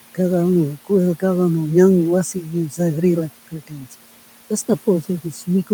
kada uno corral, cada uno ñanmun wasi chayajikalak kajarkanchik chashna purijarkanchik